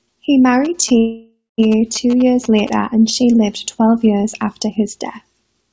He married Tiye two years later and she lived twelve years after his death.